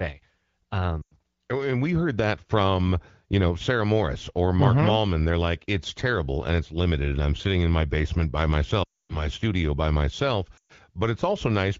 Um, and we heard that from you know, Sarah Morris or Mark mm-hmm. Mallman, they're like, it's terrible and it's limited. And I'm sitting in my basement by myself studio by myself. But it's also nice